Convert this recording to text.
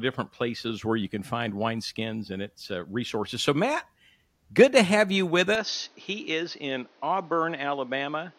different places where you can find wineskins and its uh, resources. So, Matt, good to have you with us. He is in Auburn, Alabama.